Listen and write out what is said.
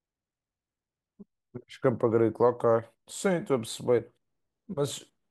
pois campo agrícola, ok. Sim, estou a perceber. Mas,